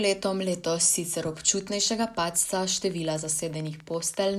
letom letos sicer občutnejšega padca števila zasedenih postelj